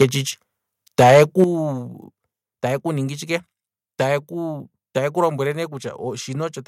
ketshitshi, taye ku- taye ku ningi tshike, taye kulombwele ne kutya shino otsho